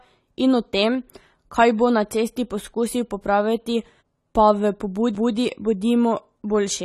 in o tem, kaj bo na cesti poskusil popraviti pa v pobudi Bodimo boljši.